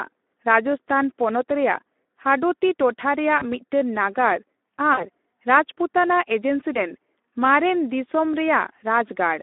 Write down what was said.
ᱨᱟᱡᱚᱥᱛᱷᱟᱱ ᱯᱚᱱᱚᱛ ᱨᱮᱭᱟᱜ ᱦᱟᱰᱳᱛᱤ ᱴᱚᱴᱷᱟ ᱨᱮᱭᱟᱜ ᱢᱤᱫᱴᱟᱝ ᱱᱟᱜᱟᱨ ᱨᱟᱡᱽᱯᱩᱛᱚᱱᱟ ᱮᱡᱮᱱᱥᱤᱨᱮᱱ ᱢᱟᱨᱮᱱ ᱫᱤᱥᱚᱢ ᱨᱮᱭᱟᱜᱨᱟᱡᱽᱜᱟᱲ